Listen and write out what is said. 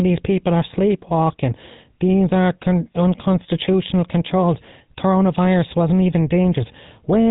these people are sleepwalking. These are con- unconstitutional controls. Coronavirus wasn't even dangerous. Where